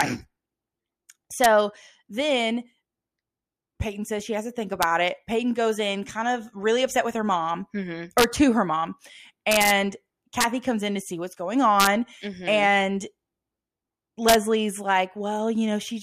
Right. So then Peyton says she has to think about it. Peyton goes in kind of really upset with her mom mm-hmm. or to her mom. And Kathy comes in to see what's going on. Mm-hmm. And Leslie's like, well, you know, she